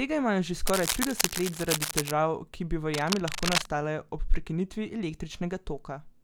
Tega imajo že skoraj trideset let zaradi težav, ki bi v jami lahko nastale ob prekinitvi električnega toka.